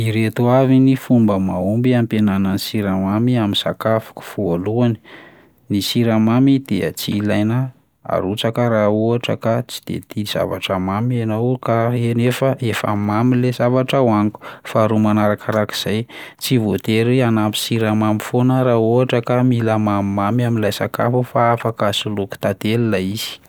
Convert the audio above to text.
Ireto avy ny fomba mahomby hampihenana ny siramamy amin'ny sakafoko: voalohany, ny siramamy dia tsy ilaina arotsaka raha ohatra ka tsy de tia zavatra mamy ianao ka e- nefa efa mamy le zavatra hohaniko; faharoa manarakarak'izay tsy voatery hanampy siramamy foana aho raha ohatra ka mila mamimamy amin'ilay sakafo fa afaka soloiko tantely ilay izy.